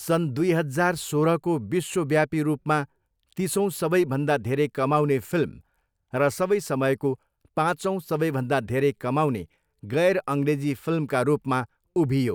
सन् दुई हजार सोह्रको विश्वव्यापी रूपमा तिसौँ सबैभन्दा धेरै कमाउने फिल्म र सबै समयको पाँचौँ सबैभन्दा धेरै कमाउने गैर अङ्ग्रेजी फिल्मका रूपमा उभियो।